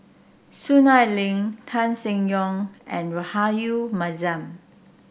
Soon Ai Ling Tan Seng Yong and Rahayu Mahzam